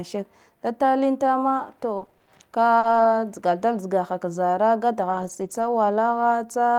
sheka da talin tama. To ka toga dala tsgaha ka zara gat gaha tsitse walaha